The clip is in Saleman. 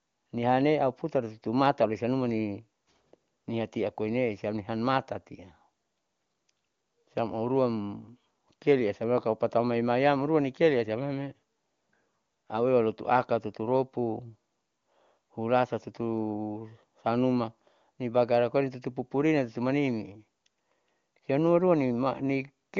nihane auputar tutu mata olesaim numani niatia koinee siam nihan mata siam, siam auruhan keli asapa kalo aupataam mai mai ruani keli siam loimee. Auewa lotu aka tutu ropu hulasa tutu sanuma nibarukoa tutu pupurina tutu manimi, siam numa ruani ma nikeliam